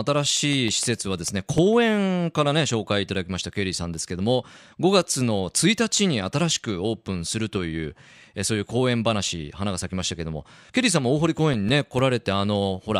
新しい施設はですね、公園からね紹介いただきましたケリーさんですけども、5月の1日に新しくオープンするという。えそういう公園話花が咲きましたけどもケリーさんも大堀公園にね来られてあのほ